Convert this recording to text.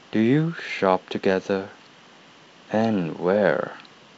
do you shop together and where